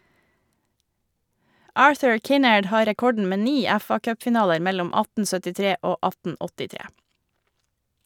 Arthur Kinnaird har rekorden med ni FA-cupfinaler mellom 1873 og 1883.